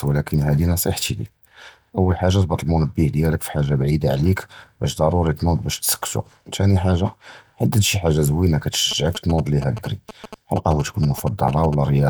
וְלָקִין הַדִּי נְצִיחָתִי אוּל חַאגָה, אִצְבְּטּ אֶל-מַנְבָּה דִיַּלְכּ בְּחַאגָה בְּעִידָה עַלַיךּ בְּשָּׁשִי תְּנֻוּד בְּשָּׁשִי תִּסְכִּיטוּ, תַּאנִי חַאגָה חַדָּה חַאגָה זְווִינָה קִתְשַجְּעְכּ תִּנֻוּד לִיהָא בְּקְרִי, חַלּ קָהְוְתְּכּ הַמוּפַדָּלָה וְאַלְרְיַاضة